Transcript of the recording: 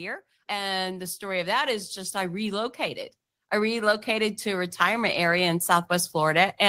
And the story of that is just I relocated I relocated to a retirement area in Southwest Florida. And